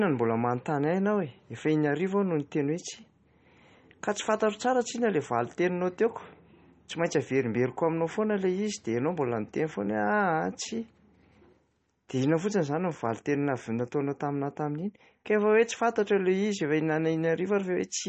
no mbola manontany ahy ianao e? Efa in'ny arivo no niteny hoe tsia! Ka tsy fantantro tsara tsinona lay valin-teninao teo ko. Tsy maintsy averimberiko aminao foana lay izy de ianao mbola miteny foana hoe aaa tsia. De inona fotsiny izany ny valin-teny nav- nataonao taminahy tamin'iny? Ka efa hoe tsy fantatro ilay izy, efa in'ana- in'ny arivo ary ve hoe tsia